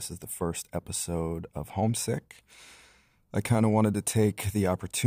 this is the first episode of Homesick. I kind of wanted to take the